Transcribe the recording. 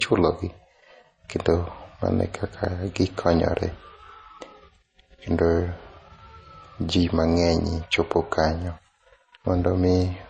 tichulogi kendo manekaka gikonyore kendo jii mangeny chopo kanyo mondo mii